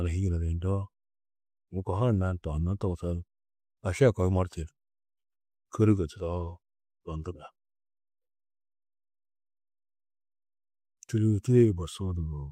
tani hi yunuduyundoo, yunu kohurã nani tohunó toguso aši a koo di mortuyunu kôrigo tudohoo zondu nar. Tidêie tidêie borsu du ndo